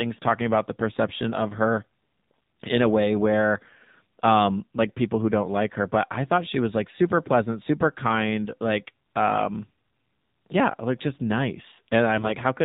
things talking about the perception of her in a way where um like people who don't like her, but I thought she was like super pleasant, super kind, like um yeah, like just nice. And I'm like, how could